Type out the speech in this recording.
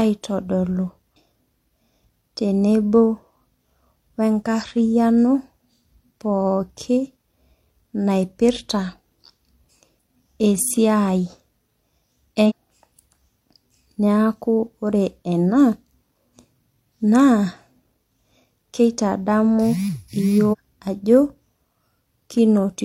aitodolu tenebo wee nkariano pookin naipirta esiai Neeku ore ena naa keitadamu iyiok ajo kinotito